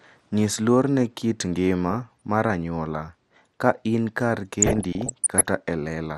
Nyis luor ne kit ngima mar anyuola ka in kar kendi kata e lela.